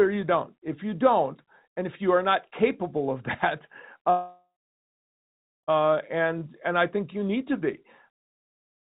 or you don't. If you don't, and if you are not capable of that, Uh, and and I think you need to be. Uh, it's not that you're